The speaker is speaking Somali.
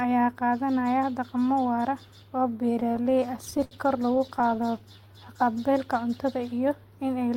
ayaa qaadanaya dhaqammo waara oo beeraley ah si kor loogu qaado haqab-beelka cuntada iyo in ay